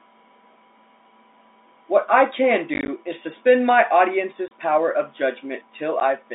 What I can do is suspend my audience's power of judgement till I've